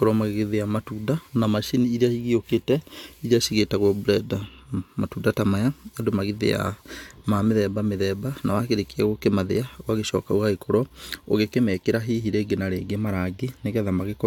magĩgĩthĩa matunda na macini irĩa cigĩukĩte irĩa cigĩtagwo blender. Matunda ta maya andũ magĩthiyaga ma mĩthemba mĩthemba, na wakĩrĩkia gũkĩmathĩa, ũgagĩcoka ũgagĩkorwo ũgĩkĩmekĩra hihi rĩngĩ na rĩngĩ marangi, nĩgetha magĩkorwo